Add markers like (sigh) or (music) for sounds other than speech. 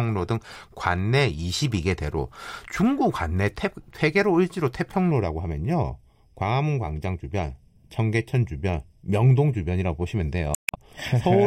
등 관내 22개 대로 중구 관내 태, 퇴계로, 을지로, 태평로라고 하면요. 광화문 광장 주변, 청계천 주변, 명동 주변이라고 보시면 돼요. (laughs) 서울의